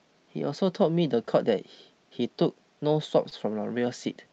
he also told me the court that he he took no swabs from the rear seat